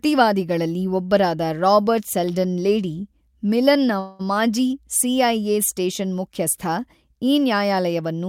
ಪ್ರತಿವಾದಿಗಳಲ್ಲಿ ಒಬ್ಬರಾದ Robert Seldon Lady, ಮಿಲನ್‌ನ ಮಾಜಿ ಸಿ.ಐ.ಎ ಸ್ಟೇಷನ್ ಮುಖ್ಯಸ್ಥ, ಈ ನ್ಯಾಯಾಲಯವನ್ನು